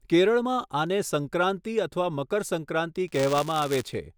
કેરળમાં, આને સંક્રાંતિ અથવા મકર સંક્રાંતિ કહેવામાં આવે છે.